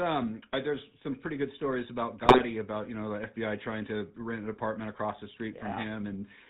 um. There's some pretty good stories about Gotti about you know the FBI trying to rent an apartment across the street from yeah. him and